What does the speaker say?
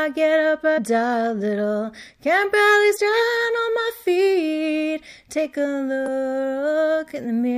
get up, I die a little. Can not barely stand on my feet. Take a look in the